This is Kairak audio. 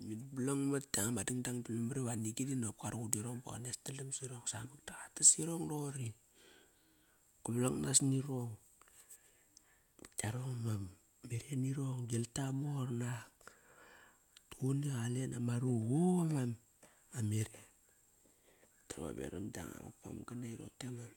ngi ben mat ba nokop ngi palang mat Kianga ma dangdang di memar iva anigi dinokop ka ruqun dirong ba qanes tal olirung samak da qatas irong doqori. Kavalang nas nirong. Tiarong ama meren irong gal ta mor nak ama ruqup ama et. Neram gianga ma pamgana irote ngat.